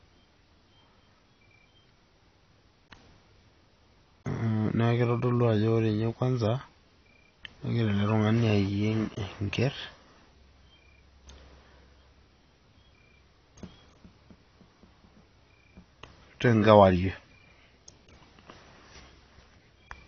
neaku eitodolu ajo ore ninye kwanza, kegira ele tung'ani ayieng' enker te nkewarie.